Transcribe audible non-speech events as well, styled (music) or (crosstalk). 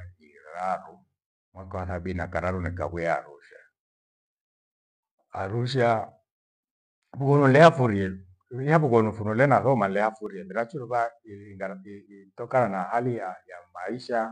iraru. Mwaka wa sabini nakararu nikawia Arusha. Arusha, vughono liafurie hiya vughonu fundelo nasoma nilehafurie mirachu luva (hesitation) itokana na hali ya maisha